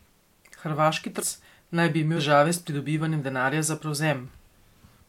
Hrvaški naj bi imel težave s pridobivanjem denarja za prevzem.